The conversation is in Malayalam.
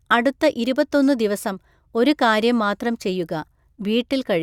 അടുത്ത ഇരുപത്തൊന്നു ദിവസം ഒരു കാര്യം മാത്രം ചെയ്യുക വീട്ടില്‍